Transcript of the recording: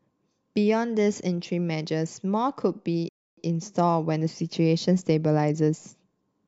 beyond these interim measures more could be in store when the situation stabilises